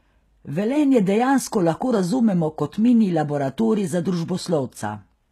Velenje dejansko lahko razumemo kot mini laboratorij za družboslovca.